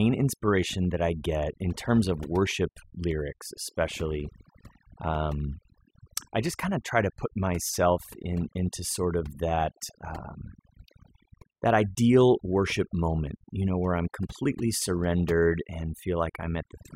inspiration that I get in terms of worship lyrics, especially, um, I just kind of try to put myself in into sort of that. Um, that ideal worship moment, you know, where I'm completely surrendered and feel like I'm at the